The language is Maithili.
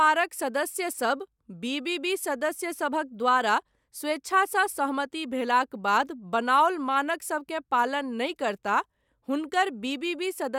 व्यापारक सदस्यसभ बी.बी.बी. सदस्यसभक द्वारा स्वेच्छासँ सहमति भेलाक बाद बनाओल मानकसभकेँ पालन नहि करता हुनकर बी.बी.बी.